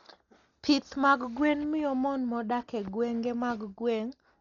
Pith mag gwen miyo mon modak e gwenge mag gweng'